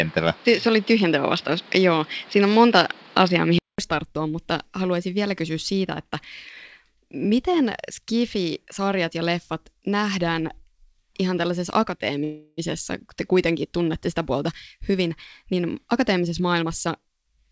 Ty, se oli tyhjentävä vastaus, joo. Siinä on monta asiaa, mihin voisi tarttua, mutta haluaisin vielä kysyä siitä, että miten Skifi-sarjat ja leffat nähdään ihan tällaisessa akateemisessa, kun te kuitenkin tunnette sitä puolta hyvin, niin akateemisessa maailmassa,